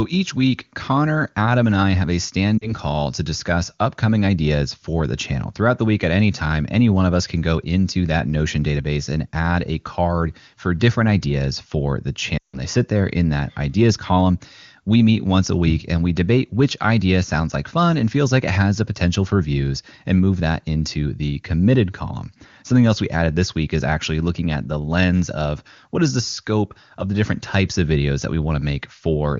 each week, Connor, Adam, and I have a standing call to discuss upcoming ideas for the channel. Throughout the week, at any time, any one of us can go into that Notion database and add a card for different ideas for the channel. And they sit there in that ideas column. We meet once a week and we debate which idea sounds like fun and feels like it has the potential for views and move that into the committed column. Something else we added this week is actually looking at the lens of what is the scope of the different types of videos that we want to make for